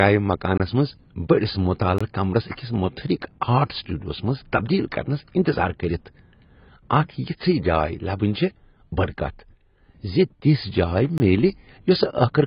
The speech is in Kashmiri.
کرایہ مکانس منٛز بٔڑس مطالعہٕ كمرس اکِس متحرک آرٹ سٹوڈیو ہس منٛز تبدیل کرنس انتظار کٔرتھ ۔ اکھ یژھ جاے لبٕنۍ چھےٚ بٔڈ کتھ ز، تِژھ جاے میلہ یوسہٕ آخرکار